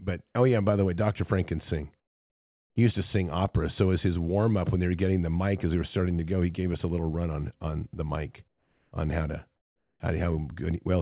But oh, yeah, by the way, Dr. Frank can sing he used to sing opera. So as his warm up, when they were getting the mic, as they were starting to go, he gave us a little run on on the mic, on how to how to, how good, well